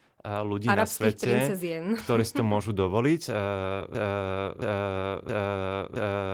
ľudí Arabských na svete, princezien. ktorí si to môžu dovoliť. Z alebo